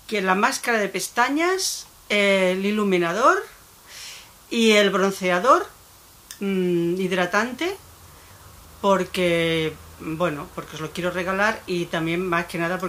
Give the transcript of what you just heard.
que la máscara de pestañas, el iluminador y el bronceador mm, hidratante, porque bueno, porque os lo quiero regalar y también más que nada